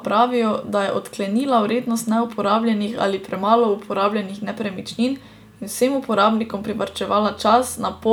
pravijo, da je odklenila vrednost neuporabljenih ali premalo uporabljenih nepremičnin in vsem uporabnikom privarčevala čas, napor